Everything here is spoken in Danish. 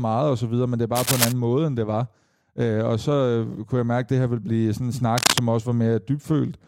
meget og så videre, men det er bare på en anden måde, end det var. Øh, og så øh, kunne jeg mærke, at det her ville blive sådan en snak, som også var mere dybfølt,